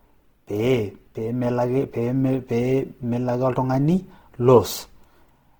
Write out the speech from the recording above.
pee mleo ake oltung'ani lose.